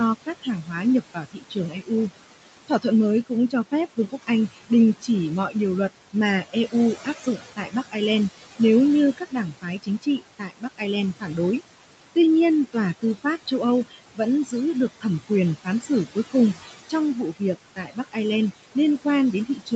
các hàng hóa nhập vào thị trường EU. Thỏa thuận mới cũng cho phép Vương quốc Anh đình chỉ mọi điều luật mà EU áp dụng tại Bắc Ireland nếu như các đảng phái chính trị tại Bắc Ireland phản đối – Tuy nhiên, Tòa Tư pháp châu Âu vẫn giữ được thẩm quyền phán xử cuối cùng trong vụ việc tại Bắc Ireland liên quan đến thị trường